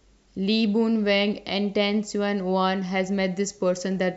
Lee Boon Wang and Tan Sin Aun has Met This Person that